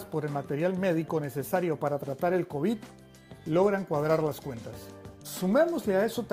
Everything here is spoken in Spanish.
por el material médico necesario para tratar el COVID, logran cuadrar las cuentas. Sumémosle a eso